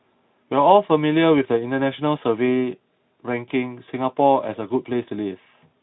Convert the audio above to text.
we're all familiar with the international survey ranking Singapore as a good place to live